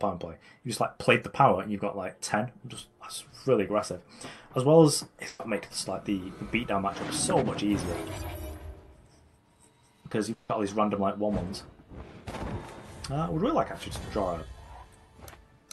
power play. You just like played the power and you've got like ten. Just that's really aggressive. As well as it's got to make this like the beatdown matchup so much easier because you've got all these random like one ones. Uh, I would really like actually to draw a...